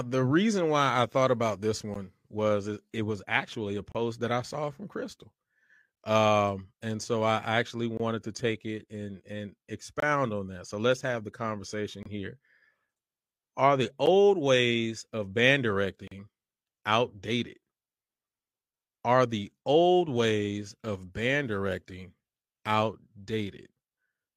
the reason why I thought about this one was it, was actually a post that I saw from Krystal. Um, and so I actually wanted to take it and and expound on that. So let's have the conversation here. Are the old ways of band directing outdated? Are the old ways of band directing outdated?